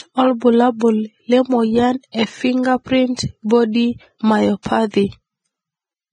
wobulabul le moyian ee fingerprint body myopathy?